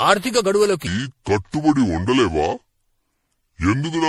ఆర్థిక గడువులకు కట్టుబడి ఉండలేవా? ఎందుకు